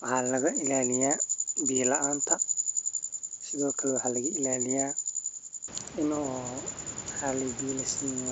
lagu sameeyaa biyo laga keeno ceelal, webiyo, ama roobka la kaydiyo. Waxa kale oo jira